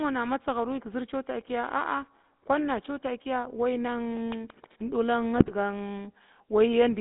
wana matsaggaruya zər ciwa takiya a'a ciwa wannin dulan adgan waiyadi